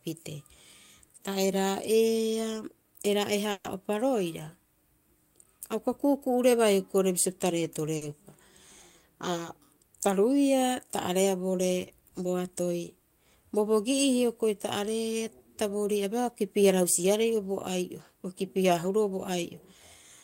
eraaa'epitee. Ta eraa'eea eraa'ee- haa'opa roira, a uka ku'uku'urebaa hioko'i oo'ore bisio pita reetoreupa. Aa ta ruiia ta areea boore boatoi, bobogi'i hioko'i ta areea ta boori abeea kipiharahusiarei o bo ai'o, ua kipi- haahuroo bo ai'o.